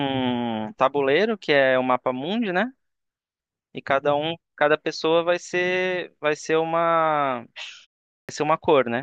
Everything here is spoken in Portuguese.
um, um tabuleiro que é o mapa mundi, né? E cada um, cada pessoa vai ser, vai ser uma, vai ser uma cor, né?